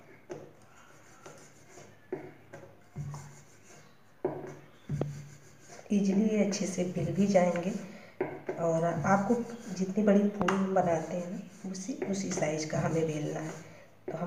easily अच्छे से bill भी जाएंगे और आपको जितनी बड़ी पूड़ी हम बनाते हैं उसी उसी साइज़ का हमें बेलना है तो हम